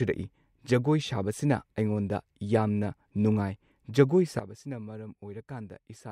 ꯖꯒꯣꯏ ꯁꯥꯕꯁꯤꯅ ꯑꯩꯉꯣꯟꯗ ꯌꯥꯝꯅ ꯅꯨꯡꯉꯥꯏ꯫ ꯖꯒꯣꯏ ꯁꯥꯕꯁꯤꯅ ꯃꯔꯝ ꯑꯣꯏꯔꯀꯥꯟꯗ